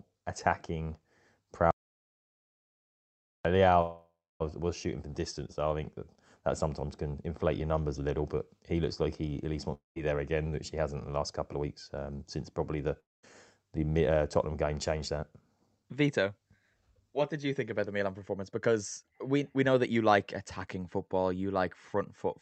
attacking prowess, know Leao was shooting from distance, so I think that that sometimes can inflate your numbers a little. But he looks like he at least wants there again, which he hasn't in the last couple of weeks um, since probably the the uh, Tottenham game changed that. Vito, what did you think about the Milan performance? Because we we know that you like attacking football, you like front foot